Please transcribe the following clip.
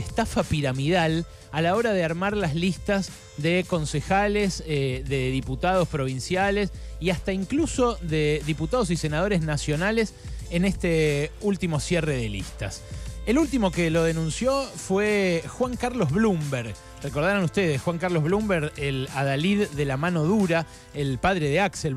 estafa piramidal a la hora de armar las listas de concejales, eh, de diputados provinciales y hasta incluso de diputados y senadores nacionales en este último cierre de listas. El último que lo denunció fue Juan Carlos Bloomberg, Recordarán ustedes, Juan Carlos Bloomberg, el adalid de la mano dura, el padre de Axel